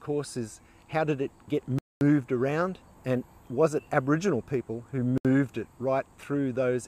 course, is how did it get moved around? And was it Aboriginal people who moved it right through those